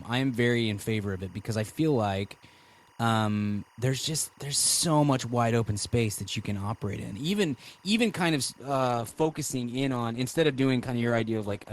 I am very in favor of it because I feel like um, there's just there's so much wide open space that you can operate in. Even even kind of uh, focusing in on instead of doing kind of your idea of like